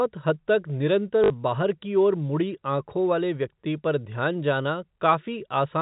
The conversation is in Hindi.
बहुत हद तक निरंतर बाहर की ओर मुड़ी आँखों वाले व्यक्ति पर ध्यान जाना काफ़ी आसान